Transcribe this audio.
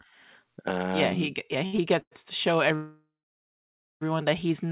Um, yeah, he um yeah he gets to show everyone that he's